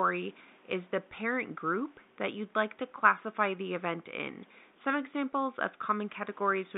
is the parent group that you'd like to classify the event in. Some examples of common categories